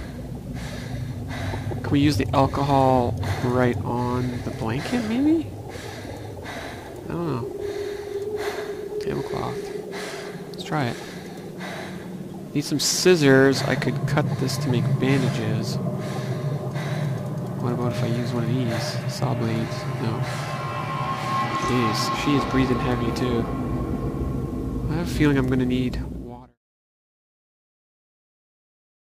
Can we use the alcohol right on the blanket maybe? I don't know. Tablecloth. Let's try it. Need some scissors. I could cut this to make bandages. What about if I use one of these? Saw blades. No. Jeez, she is breathing heavy too. I have a feeling I'm gonna need water. Yeah,